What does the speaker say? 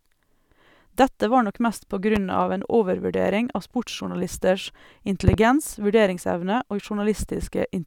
Dette var nok mest på grunn av en overvurdering av sportsjournalisters intelligens, vurderingsevne og journalistiske